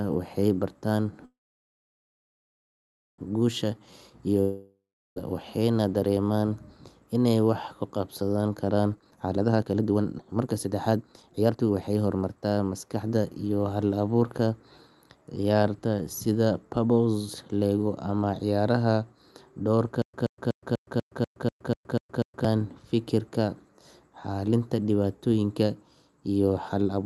waxay bartaan guusha iyo waxayna dareemaan inay wax ka qabsan karaan xaaladaha kala duwan marka saddexaad ciyaartu waxay horumartaa maskaxda iyo hal-abuurka carruurta ciyaaraha sida puzzle, lego ama ciyaaraha doorka kobciyaan fikirka, xallinta dhibaatooyinka iyo